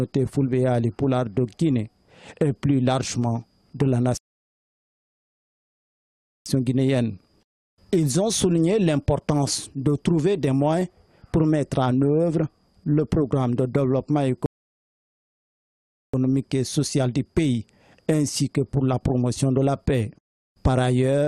et polar de Guinée et plus largement de la nation guinéenne. Ils ont souligné l'importance de trouver des moyens pour mettre en œuvre le programme de développement économique et social du pays, ainsi que pour la promotion de la paix. Par ailleurs,